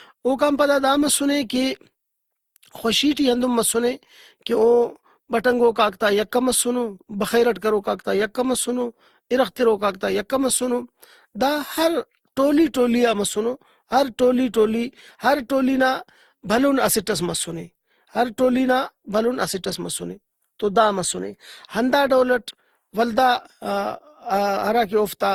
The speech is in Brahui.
اوکان پدا دا مسُنے کہ خوشی ٹی ہندن مسُنے کہ او بٹنگوکاک تا یکہ مسُنو بخیرٹ کروکاک تا یکہ مسُنو اِرغ تروکاک تا یکہ مسُنو دا ہر ٹولی ٹولی آ مسُنو ہر ٹولی ٹولی ہر ٹولی نا بھلن اسٹ ئس مسنے ہر ٹؤلی نا بھلن اٹ ئس مسنے تو دا مسُنے ہندا ڈولٹ ولدا ہراکہ اوفتا